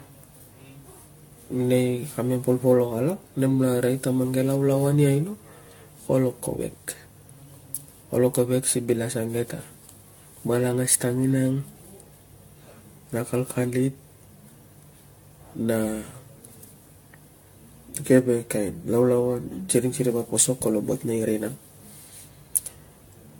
nei kamem polpolok alak, nem la arai ta mang ke laulauan i aino kolo kovek, kolo kovek si bil asuang ke ta, malangas tanginang na akalkalit na keve kain laulauan si ring si ri vap posok kolo buat nei rina.